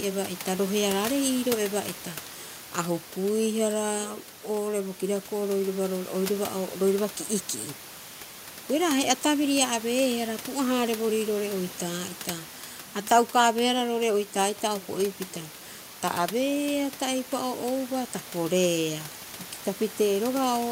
rohearaarei'roo eba'ita. Ahu kui hara oo'ore bokirako'o roiraba ro'ore oiraba o'ore, roiraba roo'ore ki'i'ki'i. Ahe'a tabiri a'beehara pu'ahaarebori roo'ore oitaa'ita. Ha ta'uka abeehara roo'ore oitaa'ita opo'ipita, ta abeea ta eip'o'oubaa ta poreea o kitapitee roga'a